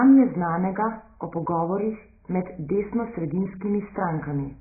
je znanega o pogovorih med desnosredinskimi strankami.